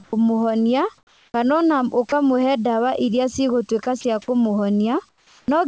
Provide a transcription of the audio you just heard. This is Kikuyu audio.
kũmũhonia, kana ona ũkamũhe ndawa iria cigũtuĩka cia kũmũhonia,